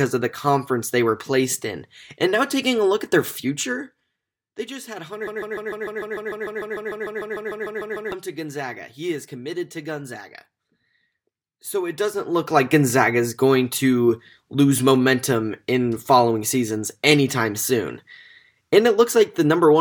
of the conference they were placed in. And now taking a look at their future, they just had Hunter come to Gonzaga. He is committed to Gonzaga. So it doesn't look like Gonzaga is going to lose momentum in following seasons anytime soon. And it looks like the number one